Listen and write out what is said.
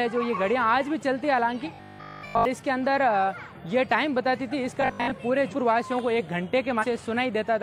है जो ये घड़ियाँ आज भी चलती है हालांकि और इसके अंदर ये टाइम बताती थी इसका टाइम पूरे वासियों को एक घंटे के से सुनाई देता